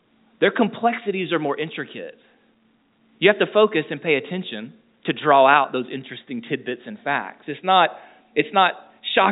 their complexities are more intricate. You have to focus and pay attention to draw out those interesting tidbits and facts. It's not, it's not shock